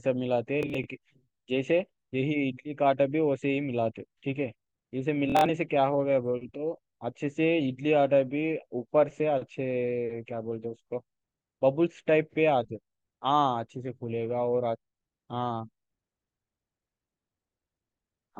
कैसे मिलाते हैं लेकिन जैसे यही इडली का आटा भी वैसे ही मिलाते ठीक है इसे मिलाने से क्या हो गया बोल तो अच्छे से इडली आटा भी ऊपर से अच्छे क्या बोलते उसको बबल्स टाइप पे आते हाँ अच्छे से फूलेगा और आ- हाँ